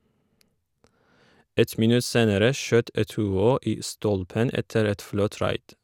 Ett minutt senere skjøt Eto'o i stolpen etter et flott raid.